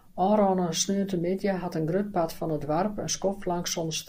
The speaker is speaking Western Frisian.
Ofrûne sneontemiddei hat in grut part fan it doarp in skoftlang sûnder